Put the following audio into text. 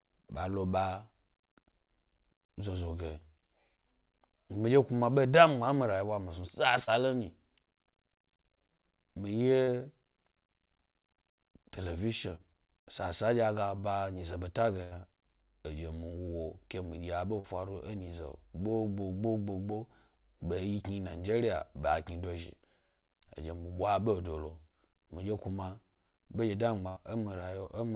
ɓa lo ɓa. miɗye kuma ɓe da mi gbma e mi rabiwa mi snu sasale nyi, my ye television sasale nɗye a ga ba nyize ɓeta ge yna, eɗye mi wo ke ɗye aɓe nɗye ɓa faru faru e nyize hni ɓe gbo-gbo- gbo-gbo ɓe yi kni nigeria ɓe a bmi ɓwa dashi edye mi ɓwa abedo lo. miɗye kuma ɓe nɗye da mi gbama e mi